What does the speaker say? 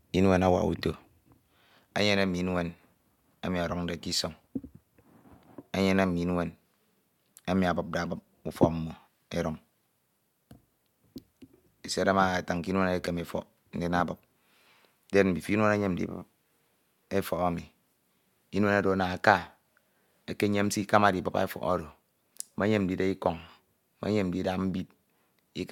Inuen awak uto, enyene mm'inue emi ọduñde k'isọñ enyene mm'inuen emi abupde abup ufọk mmo eduñ esed ema etatin k'inuen ekeme efọk ndin ebup denbifo inuen oro abup efọk, inuen oro ana ekenyem sikamade ibup efọk oro, menyem ndida ikọñ me enyem ndida mbid, eka